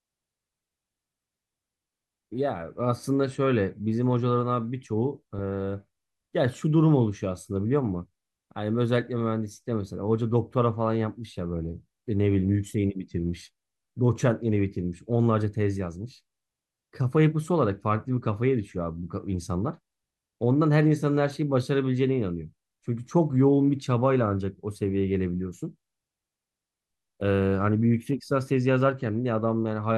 Ya aslında şöyle bizim hocaların abi birçoğu e, ya şu durum oluşuyor aslında biliyor musun? Hani özellikle mühendislikte mesela hoca doktora falan yapmış ya böyle E, ne bileyim yükseğini bitirmiş. Doçentliğini bitirmiş. Onlarca tez yazmış. Kafa yapısı olarak farklı bir kafaya düşüyor abi bu ka- insanlar. Ondan her insanın her şeyi başarabileceğine inanıyor. Çünkü çok yoğun bir çabayla ancak o seviyeye gelebiliyorsun. Ee, hani bir yüksek lisans tezi yazarken bile adam yani